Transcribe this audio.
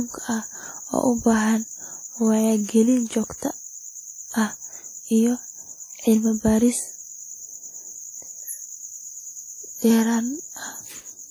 ah oo u baahan wacyigelin joogto ah iyo cilmi baaris dheeraad ah.